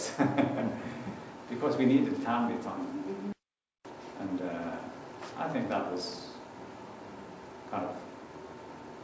because we needed family time. And uh, I think that was kind of